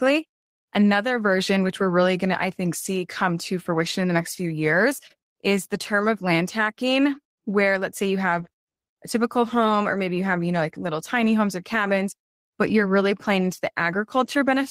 likely. Another version, which we're really going to, I think, see come to fruition in the next few years is the term of land hacking, where let's say you have a typical home or maybe you have, you know, like little tiny homes or cabins, but you're really playing into the agriculture benefit,